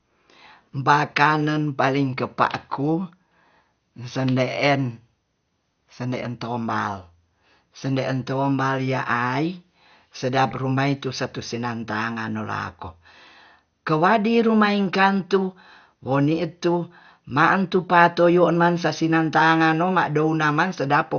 Bakanen paling kepa'ku sende'en sende'en tombal, sende'en tombal ya ai sedap rumaitu satu senam tangan nulako kewadi rumaing kantu woni'tu mantun pato yo'nan sasiang tanganno ma dounaman sedap